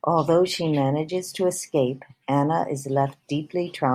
Although she manages to escape, Anna is left deeply